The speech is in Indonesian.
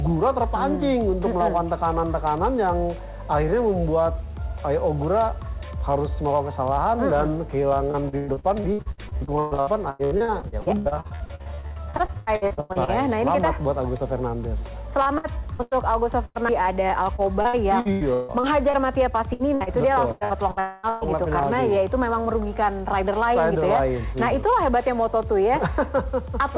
Ogura terpancing hmm. untuk melakukan tekanan-tekanan yang akhirnya membuat Ayo eh, Ogura harus melakukan kesalahan hmm. dan kehilangan di depan di tikungan 8 akhirnya ya, ya. udah selesai deh semuanya ya. selesai. ya. Nah, selamat ini kita buat Augusto Fernandes. Selamat untuk Augusto Fernandes ada Alcoba yang iya. menghajar Matia Pasini. Nah, itu Betul. dia langsung dapat long lap penalti long gitu lap karena ya itu memang merugikan rider lain rider gitu ya. Lain, nah, itulah hebatnya Moto2 ya.